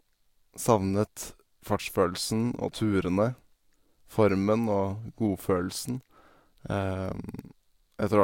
savnet fartsfølelsen og turene, formen og godfølelsen etter å ha